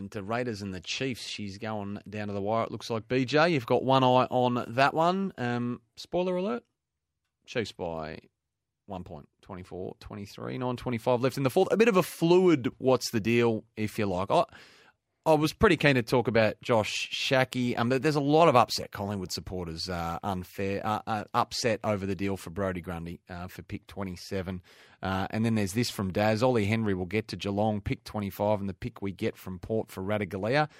The Raiders and the Chiefs. She's going down to the wire. It looks like BJ. You've got one eye on that one. Um, spoiler alert: Chiefs by one point, 24, 23, 9, 25 left in the fourth. A bit of a fluid. What's the deal? If you like, I. I was pretty keen to talk about Josh Schache. Um, there's a lot of upset Collingwood supporters uh, unfair uh, uh, upset over the deal for Brodie Grundy uh, for pick 27, uh, and then there's this from Daz: Ollie Henry will get to Geelong, pick 25, and the pick we get from Port for Ratugolea.